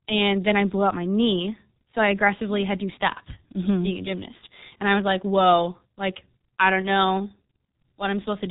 And then I blew out my knee. So I aggressively had to stop mm-hmm. being a gymnast. And I was like, whoa, like, I don't know what I'm supposed to